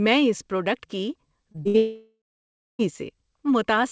میں اس پروڈکٹ کی دیرپا سے متاثر